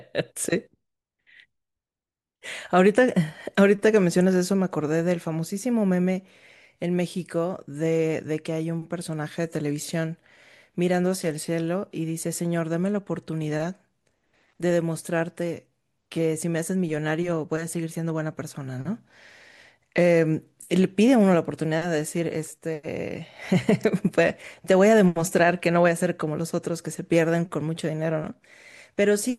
Sí. Ahorita, ahorita que mencionas eso, me acordé del famosísimo meme en México de, de que hay un personaje de televisión mirando hacia el cielo y dice, Señor, dame la oportunidad de demostrarte que si me haces millonario voy a seguir siendo buena persona, ¿no? em, le pide a uno la oportunidad de decir, este, pues, te voy a demostrar que no voy a ser como los otros que se pierden con mucho dinero, ¿no? Pero sí,